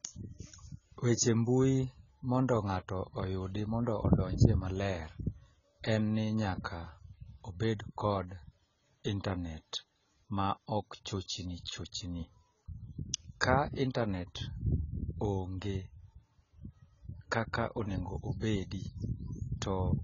Weche mbui mondo ng'ato oyudi mondo odonje maler en ni nyaka obed kod internet ma ok chochni chochni . Ka internet onge kaka onego obedi to